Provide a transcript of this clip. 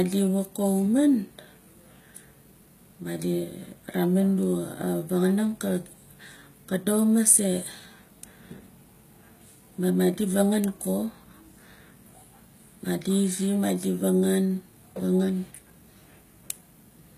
madi wok ahumun madi ramin adu a vanganing ka ka doxo mase ma madi vangan ko madi izi madi vangan